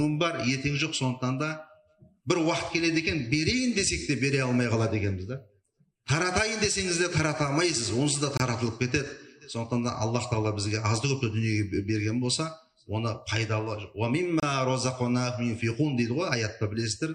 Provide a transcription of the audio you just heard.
бүгін бар ертең жоқ сондықтан да бір уақыт келеді екен берейін десек те бере алмай қалады екенбіз да таратайын десеңіз де тарата алмайсыз онсыз да таратылып кетеді сондықтан да аллах тағала бізге азды көпті дүниеге берген болса оны пайдалы дейді ғой аятта білесіздер